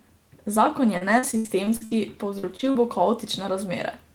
Zakon je nesistemski, povzročil bo kaotične razmere.